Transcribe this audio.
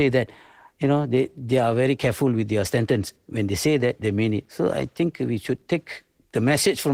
that, you know, they they are very careful with their sentence when they say that they mean it. So I think we should take the message from